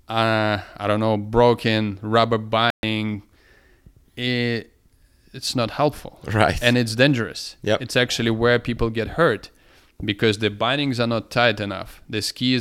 uh, i don't know broken rubber binding it eh, it's not helpful right and it's dangerous yep. it's actually where people get hurt because the bindings are not tight enough the skis